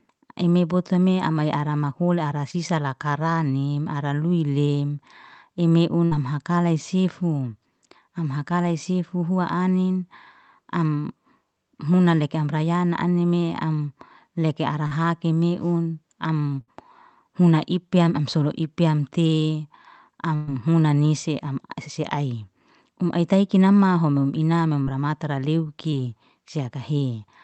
Aime botame amya ara mahola, ara sisala karanim ara luilem imeun, am hakalai sifum, am hakalai sifhuhua anin, am huna leke amra yana anime, am leke ara hakimehun, am hunai ipyam am sului ipyam te am hunani nisse am asese ai, am ai tak inama hom inamam ramatara asese ai. Um ai tak inamahom ina mamra mataraleu si sehaka hei,